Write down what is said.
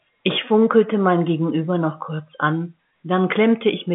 Ich funkelte mein Gegenüber noch kurz an, dann klemmte ich mir